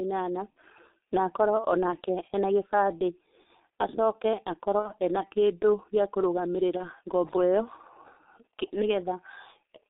ĩnana na akorwo onake ena gĩbandĩ, acoke akorwo ena kĩndũ gĩa kũrũmagĩrĩra ngombo ĩo nĩ getha